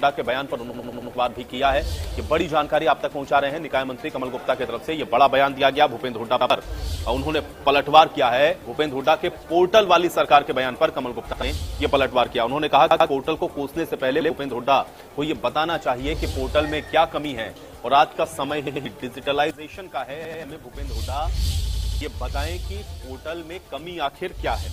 हुड्डा के बयान पर उन्होंने पलटवार भी किया है ये बड़ी जानकारी आप तक पहुंचा रहे हैं निकाय मंत्री कमल गुप्ता की तरफ से ये बड़ा बयान दिया गया भूपेंद्र हुड्डा पर उन्होंने पलटवार किया है भूपेंद्र हुड्डा के पोर्टल वाली सरकार के बयान पर कमल गुप्ता ने यह पलटवार किया उन्होंने कहा कि पोर्टल को कोसने से पहले भूपेंद्र हुड्डा को यह बताना चाहिए कि पोर्टल में क्या कमी है और आज का समय ही डिजिटलाइजेशन का है ऐसे में भूपेंद्र हुड्डा ये बताएं कि पोर्टल में कमी आखिर क्या है